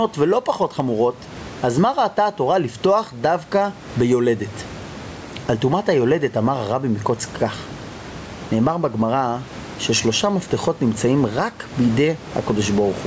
ולא פחות חמורות, אז מה ראתה התורה לפתוח דווקא ביולדת? על טומאת היולדת אמר הרבי מקוץ כך, נאמר בגמרא ששלושה מפתחות נמצאים רק בידי הקדוש ברוך